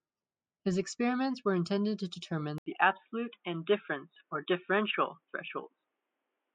His experiments were intended to determine the absolute and difference, or differential, thresholds.